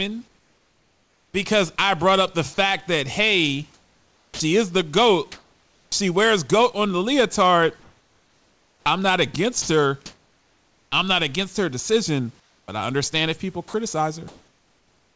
women because I brought up the fact that, hey, she is the GOAT. She wears GOAT on the leotard I'm not against her. I'm not against her decision, but I understand if people criticize her.